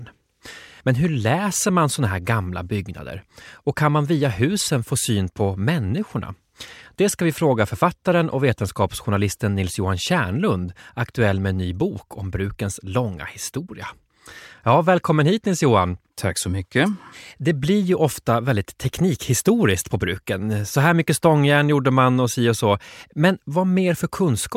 Men hur läser man sådana här gamla byggnader? Och kan man via husen få syn på människorna? Det ska vi fråga författaren och vetenskapsjournalisten Nils Johan Kärnlund, aktuell med en ny bok om brukens långa historia. Ja, välkommen hit Nils-Johan. Tack så mycket. Det blir ju ofta väldigt teknikhistoriskt på bruken. Så här mycket stångjärn gjorde man och si och så. Men vad mer för kunskap